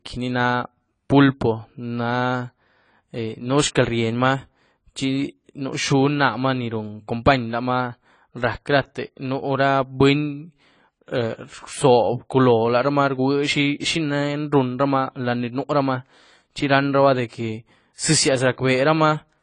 ni na pulpo, nah eh nu xcalryenymaa chi nú xhuun naamaa ni run company laamaa rac´rate, nú ra buny rzoob, rculolaramaa, rwe xi-xi runrumaa lad ní nuramaa, chi ranrabah de que ziezaz rac´beramaa